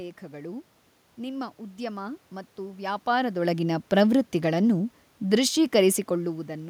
ನಿಮ್ಮ ಉದ್ಯಮ ಮತ್ತು ವ್ಯಾಪಾರದೊಳಗಿನ ಪ್ರವೃತ್ತಿಗಳನ್ನು ದೃಶ್ಯೀಕರಿಸಿಕೊಳ್ಳುವುದನ್ನು